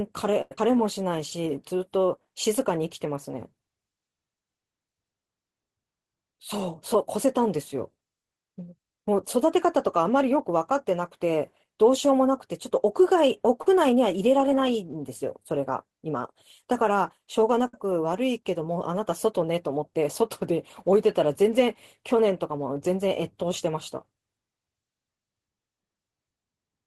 枯れ、枯れもしないし、ずっと静かに生きてますね。そう、そう、越せたんですよ。もう育て方とかあまりよく分かってなくて、どうしようもなくて、ちょっと屋外、屋内には入れられないんですよ、それが、今。だから、しょうがなく悪いけども、あなた外ねと思って、外で置いてたら全然、去年とかも全然越冬してました。